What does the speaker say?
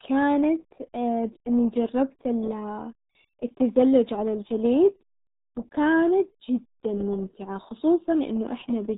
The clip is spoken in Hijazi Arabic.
كانت اني جربت التزلج على الجليد، وكانت جدا ممتعة خصوصا انه احنا